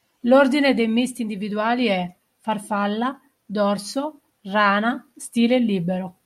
L'ordine dei misti individuali è: farfalla, dorso, rana, stile libero.